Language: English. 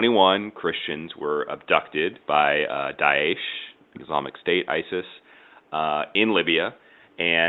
21 Christians were abducted by uh, Daesh, Islamic State, ISIS, uh, in Libya. And